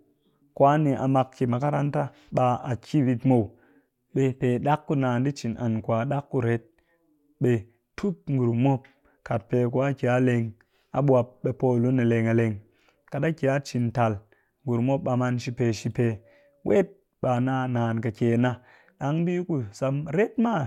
kwan ni amak ki makaranta ɓa ƙiɓit muw ɓe pe ɗak ku naan ɗi cin an ku a ɗak kuret ɓe tup ngurum mop ƙɨ pe ku a ki a leng, a bwap ɓe po lu leng a leng kat a ki a cin tal ngurum mop ɓam an shipe-shipe wet ɓa nna naan kakyen na ɗang be ku sang ret ma